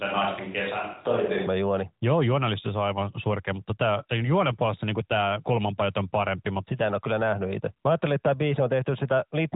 naisten kesän. Tosi tyhmä juoni. Joo, juonellisesti se on aivan surkea, mutta tämä juonen puolesta niin tämä kulmanpajot on parempi. Mutta... Sitä en ole kyllä nähnyt itse. Mä ajattelin, että tämä biisi on tehty sitä Litmasen